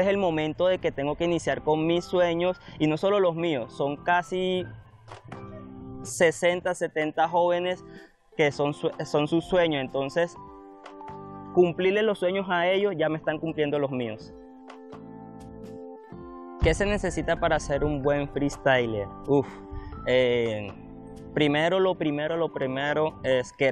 es el momento de que tengo que iniciar con mis sueños y no solo los míos, son casi 60, 70 jóvenes que son, son sus sueños, entonces cumplirle los sueños a ellos ya me están cumpliendo los míos. ¿Qué se necesita para ser un buen freestyler? Uf, eh, Primero, lo primero, lo primero es querer